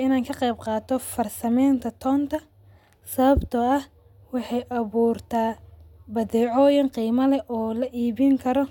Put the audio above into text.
inay kaqeyb qadato farsameynta tonta sababto ah waxay aburta badecoyin qeima leh o laibini karo